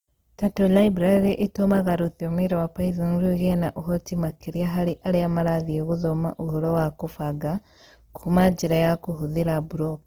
Turtle library ĩtũmaga rũthiomi rwa Python rũgĩe na ũhoti makĩria harĩ arĩa marathiĩ gũthoma ũhoro wa kũbanga kuuma njĩra ya kũhũthĩra mburoko